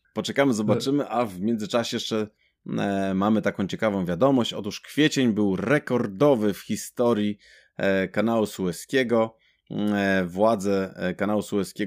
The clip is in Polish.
Poczekamy, no. zobaczymy, a w międzyczasie jeszcze E, mamy taką ciekawą wiadomość. Otóż kwiecień był rekordowy w historii e, kanału Sueskiego. E, władze kanału Sueskiego